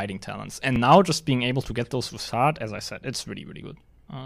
fighting talents. And now just being able to get those with Shard, as I said, it's really really good.